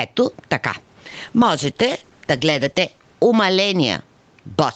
ето така. Можете да гледате умаления